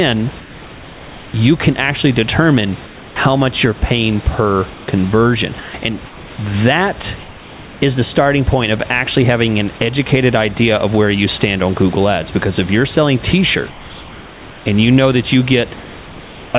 then you can actually determine how much you're paying per conversion. And that is the starting point of actually having an educated idea of where you stand on Google Ads. Because if you're selling t shirts and you know that you get a